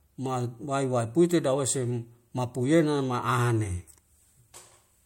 Mat waiwaipute dawese hum mapuyena ma'ane